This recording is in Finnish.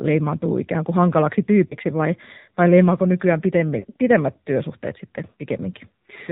leimaantuu ikään kuin hankalaksi tyypiksi vai, vai leimaako nykyään pitemmät työsuhteet sitten pikemminkin